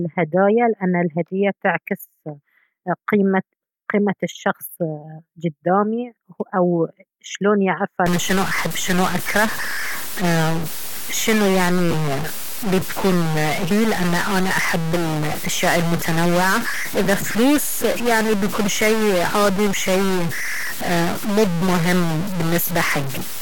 الهدايا لأنه الهدية تعكس قيمة قيمة الشخص قدامي أو شلون يعرف أنا شنو أحب شنو أكره ايه شنو يعني بتكون هي لأنه أنا أحب الأشياء المتنوعة إذا فلوس يعني بيكون شي عادي وشي ايه مب مهم بالنسبة حجي